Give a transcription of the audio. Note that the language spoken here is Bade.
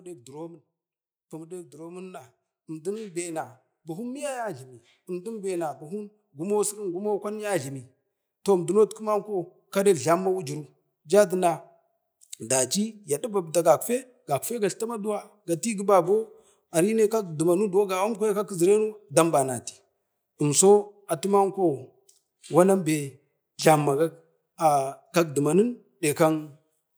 dek dromin, pumu ɗek dromima əmdam bena buhun miya ya ajlemi gumo emdun bena gumo sirrin, gumo kwan yajlumi tom emduno tiku manko kareg jlamuma wujuru jadina daci yaɗubabda gafke. gafke getleti a maduwa, gagti gubabu arine kakdumanu emdo gawawon kwaya kak kezirenu dambanati emso atu manko wanan be vanam ben jlamumago kak dumanin de kang.